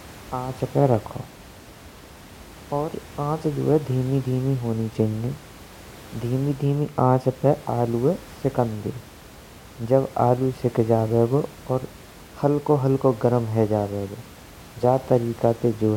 आंच पे रखो। और आंच जो है धीमी धीमी होनी चाहिये। धीमी धीमी आंच पे आलोय सिकंदेयो, जब्ब आलो सिक जाबेगो, और हलको हलको गरम है जैगो जा तरीके ते जो है।